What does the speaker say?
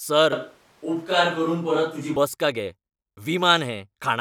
Sir, उपकार करून परत तुजी बसका घे. विमान हें,